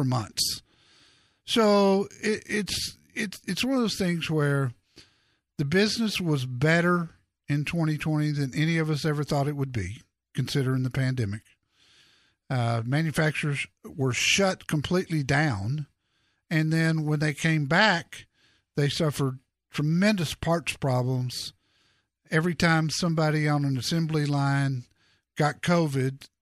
months. So it, it's it's it's one of those things where the business was better in 2020 than any of us ever thought it would be, considering the pandemic. Uh, manufacturers were shut completely down, and then when they came back, they suffered tremendous parts problems. Every time somebody on an assembly line got COVID,